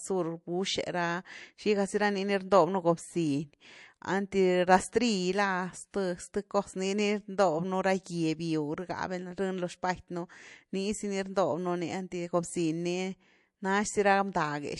basur, buxy, ra xiga si ra nii ni rndob nú gobziny einty rastrill la zth-zth cos nii ni rndob nú rha gye biw rhga val’na rh’ni lo xpaty nú nii zy ni rndob nú ni, eitny gobziny ni nax y ra bndague